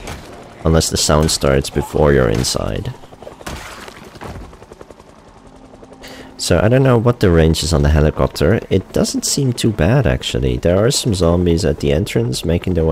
Unless the sound starts before you're inside. So I don't know what the range is on the helicopter. It doesn't seem too bad, actually. There are some zombies at the entrance making their